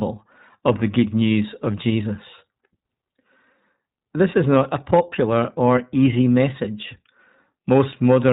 of the good news of Jesus. This is not a popular or easy message. Most modern